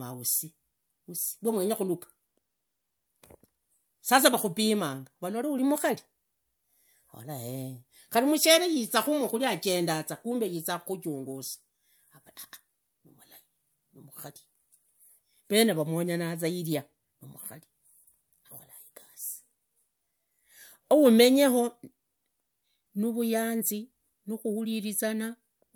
umausi usiluwenya khulaga, umanye vakhuloimanga vavole ulimukhali uvola eeh, khari mushere yizakhumu khari ajendaza kumbe yizakuhujungusa avolala ah nimulai nimukhali vene vamonyanaza iria nimukhali akhoraa